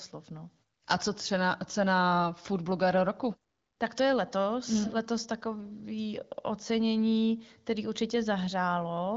proslov. No. A co třena, cena food Blogger roku? Tak to je letos. Hmm. Letos takový ocenění, který určitě zahřálo.